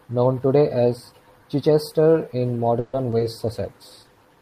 known today as Chichester in modern West Sussex.